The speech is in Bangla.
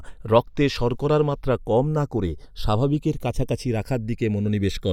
রক্তে শর্করার মাত্রা কম না করে স্বাভাবিকের কাছাকাছি রাখার দিকে মনোনিবেশ